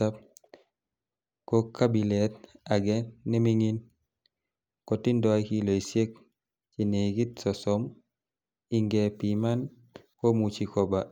ko kabilet age nemingin kotindoi kilioisiek chenekit sosom ingepiman komuche koba